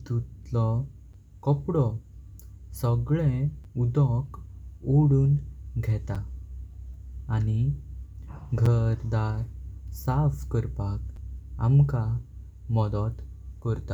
तितुलो कपडो सगळें ओडोक ओडून घेता। आनी घर दार साफ करपाक आमका मदत करता।